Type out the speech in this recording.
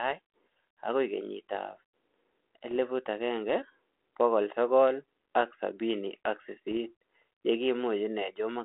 akoi kenyit ap eleput agenge, bokol sogol ak sabini ak sisit. Yekimuch inee Jomo